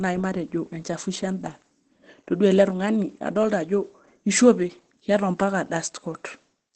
mateji enjafuisho endaa. Todua ele idolita ajo ishope, keeta ambaka dust coat